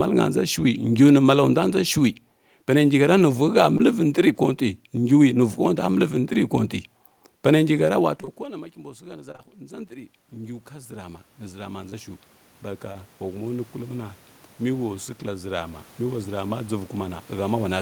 nimalnə nʒashio ngw malandui nimalamdua nʒashui panengi həra ni vughəhə məlvi ndri kontui ngui nivughəndui məlvi ndri kontio panengi həra wato konama kimbusuhə nda nʒa ndri ngu ka ʒurema ni ʒurama nʒa shui barka watuma nu kullumina meulasukala ʒirama mewa zarama shivukumana həma wana